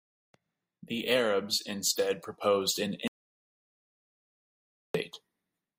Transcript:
The Arabs instead proposed an state.